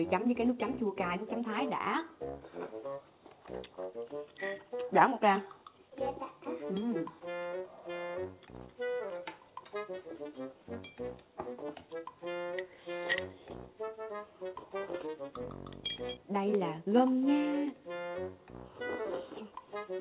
chấm với cái nước chấm chua cay, nước chấm thái đã đã một ca dạ, dạ. Ừ. đây là gân nha